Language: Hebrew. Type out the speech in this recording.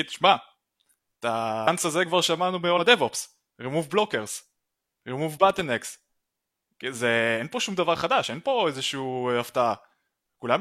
שמע, את השטנץ הזה כבר שמענו בעולם ה-DevOps, remove blockers, remove buttonx, זה, אין פה שום דבר חדש, אין פה איזשהו אה, הפתעה. כולם